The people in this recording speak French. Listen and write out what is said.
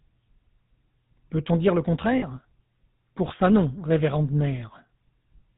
Peut-on dire le contraire ? Pour ça non, révérende mère.